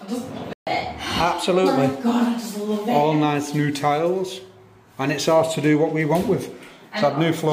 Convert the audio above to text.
I just love it. Absolutely. Oh my god, I just love it. All nice new tiles. And it's ours to do what we want with it's had new flooring.